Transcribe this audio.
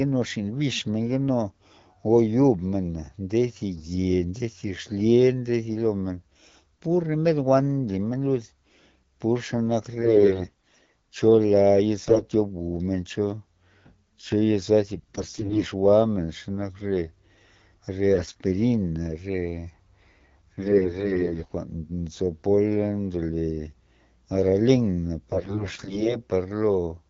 numen xin bix men nkenu o yub mena nde thi ye nde thi xlye nde thi lo men pur romed wan nlymen lud pur xenak re cho la yeza tyob jwu'men cho che yeza thi pasti bix jwa'men xe nak re- re aspirin re- re- re jwa'n nzo pola ndole aralin par lo xlye par lo